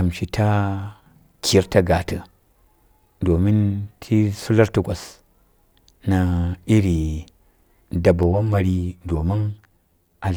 kamci ta kir ta gəta gatə domin tə sulurtə gos nə iri dabba won mari domin a